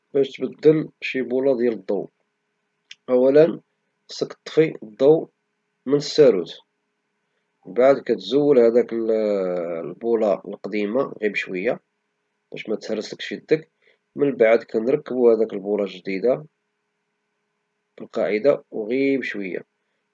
باش تبدل شي بولة ديال الضو، أولا خصك طفي الضو من الساروت ومن بعد كتزول هداك البولة القديمة غير بشوية - باش متهرسلك في يدك- من بعد كنركبو هداك البولة الجديدة بالقاعدة وغير بشوية،